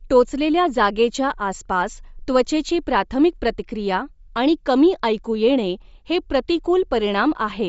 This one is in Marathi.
टोचलेल्या जागेच्या आसपास त्वचेची प्राथमिक प्रतिक्रिया आणि कमी ऐकू येणे हे प्रतिकूल परिणाम आहेत.